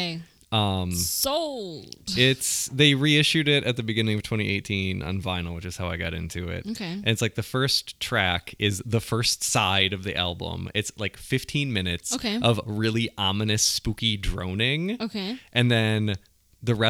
Um, Sold. It's they reissued it at the beginning of 2018 on vinyl, which is how I got into it. Okay. And it's like the first track is the first side of the album. It's like 15 minutes okay. of really ominous, spooky droning. Okay. And then the rest